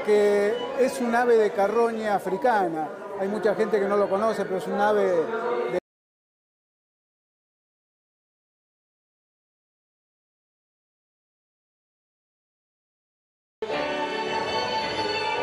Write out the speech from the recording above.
porque es un ave de carroña africana. Hay mucha gente que no lo conoce, pero es un ave